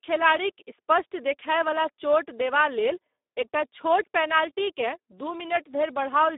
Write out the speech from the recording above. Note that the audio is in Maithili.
खेलाड़ीक स्पष्ट देखायवला चोट देबा लेल, एकटा छोट पेनाल्टीकेँ, दू मिनट धरि बढ़ाओल